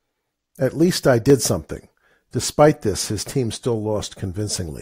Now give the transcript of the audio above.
At least I did something.' Despite this his team still lost convincingly.